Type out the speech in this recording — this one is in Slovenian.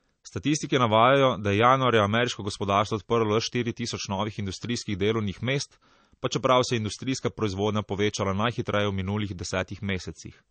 Statistiki navajajo, da je januarja ameriško gospodarstvo odprlo le štiri tisoč novih industrijskih delovnih mest, pa čeprav se je industrijska proizvodnja povečala najhitreje v minulih desetih mesecih.